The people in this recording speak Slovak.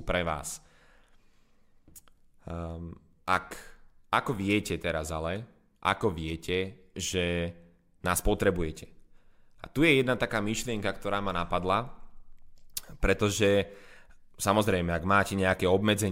pre vás. Um, ak, ako viete teraz ale, ako viete, že nás potrebujete. A tu je jedna taká myšlienka, ktorá ma napadla, pretože samozrejme, ak máte nejaké obmedzenia,